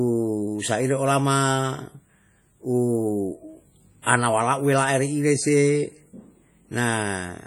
usire olama, u nanawala'uwe lae reire se na